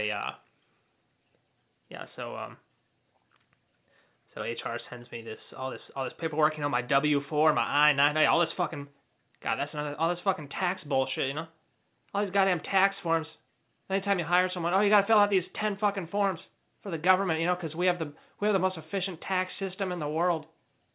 uh, yeah. So um, so HR sends me this all this all this paperwork, you know, my W four, my I nine, all this fucking God, that's another all this fucking tax bullshit, you know, all these goddamn tax forms. Anytime you hire someone, oh, you gotta fill out these ten fucking forms for the government, you know, because we have the we have the most efficient tax system in the world,